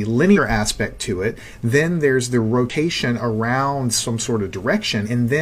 linear aspect to it, then there's the rotation around some sort of direction, and